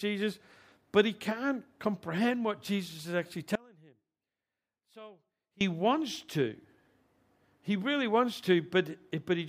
Jesus, but he can't comprehend what Jesus is actually telling he wants to. He really wants to, but, but he